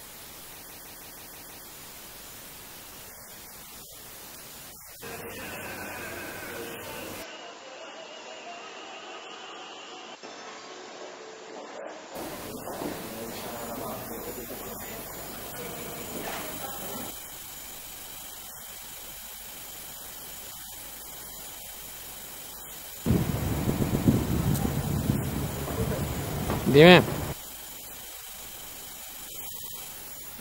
Dime.